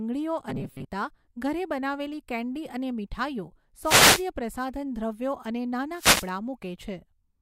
બંગડીઓ અને ફીતા, ઘરે બનાવેલી કેન્ડી અને મીઠાઈઓ, સૌંદર્ય પ્રસાધન દ્રવ્યો અને નાના કપડાં મૂકે છે.